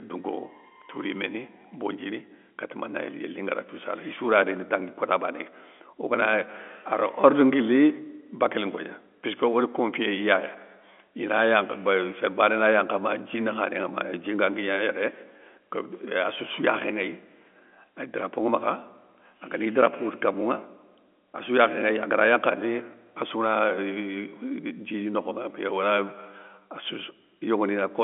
diérdounko touriyimé ni, bondji ni kate manayéli, yéllingara toussala isssou ray rini tangui kota bané. ogana aro orde nguili bakélinko gna puisskeu ode konfiyé iyaya, ina yankha beu sér bané na yankha ma dji nakhané ŋa ma djin nga kigné yéré, ko assoussou yakhé nŋéy, drapo nŋa makha agani drapo nŋwoutou kamounŋa, assou yakhé nŋéy, agana yakhandi assouna dji nokhonŋa, épi wala assoussou yogoni na koré